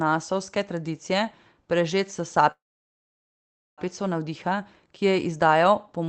parnasovske tradicije, prežet s sapico navdiha, ki je izdajal